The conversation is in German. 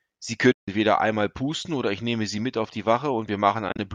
Sie können entweder einmal pusten oder ich nehme Sie mit auf die Wache und wir machen eine